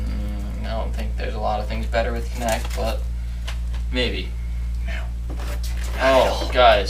Mm, I don't think there's a lot of things better with Kinect, but maybe. Oh, guys.